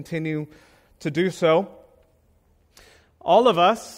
continue to do so. All of us,